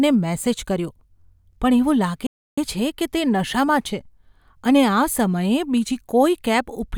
message કર્યો પણ એવું લાગે છે કે તે નશામાં છે અને આ સમયે બીજી કોઈ કેબ